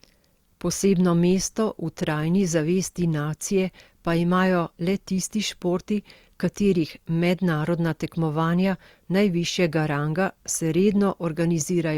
Posebno mesto v trajni zavesti nacije pa imajo le tisti športi, katerih mednarodna tekmovanja najvišjega ranga se redno organizirajo